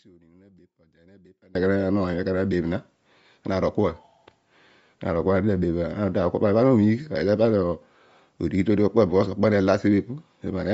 asi onun nabebh. ode nabebh. ony ekar ana arol kua abele mobebh pana omiigh because okpo nela epu. so paneghe